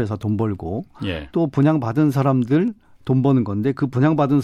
돈 벌고 예. 또 분양 받은 사람들 돈 버는 건데 그 분양 받은